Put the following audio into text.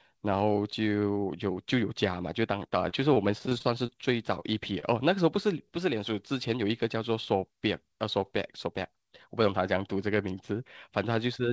然后就有就有加嘛，就当啊、呃就是我们是算是最早一批哦，那个时候不是不是脸书，之前有一个叫做 Sobek 呃 Sobek Sobek，我不懂他怎样读这个名字，反正他就是